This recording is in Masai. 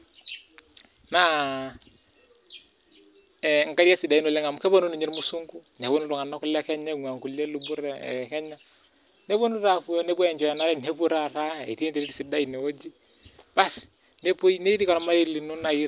naa nkariak sidain oleng amu kepuonu ninye irmuzungu nepuonu iltung'ana lee Kenya oing'ua lubot napasha ee Kenya nepuonu ayenjoy enare etii enterit sidai enewueji nirik ormarei lino ashu